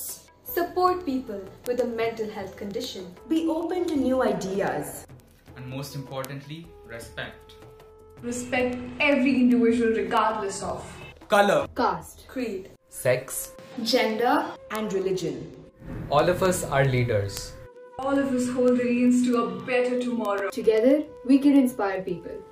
Support people with a mental health condition. Be open to new ideas. And most importantly, respect. Respect every individual regardless of color, caste, creed, sex, gender, and religion. All of us are leaders. All of us hold the reins to a better tomorrow. Together, we can inspire people.